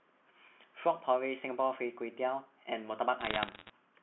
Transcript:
Frog Porridge Singapore Fried Kway Tiao and Murtabak ayam